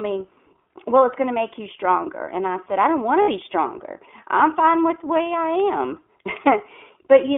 me, well, it's going to make you stronger. And I said, I don't want to be stronger. I'm fine with the way I am. but you